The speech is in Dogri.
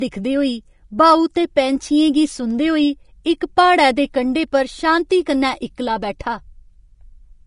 दिखदे होई ब्हाऊ ते पैंछियें गी सुनदे होई इक प्हाड़ै दे कंढे पर शांति कन्नै इक्कला बैठा।